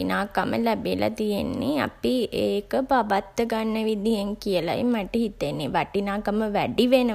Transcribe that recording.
වටිනාකම ලැබිලා තියෙන්නේ අපි ඒක පවත්ව ගන්න විදිහෙන් කියලයි මට හිතෙන්නේ. වටිනාකම වැඩි වෙනවා